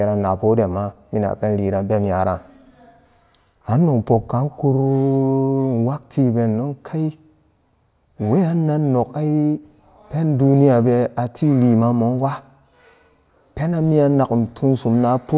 gerannobo denma minan a penliran beb nyara annog pogka kururururu inwagtiben inno kai weyannan nogai e pen duniya be ati limanmowa penan miyan nakum tunsun na purum